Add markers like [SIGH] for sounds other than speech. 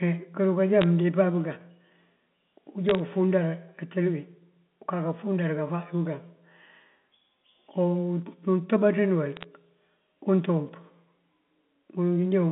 [HESITATION] këruka já mëndeepá bëyá unjá unfundar ancëli bí unkaka fundara kafalu bëgá. Owuntëbanţin uwël untúmp uwël joon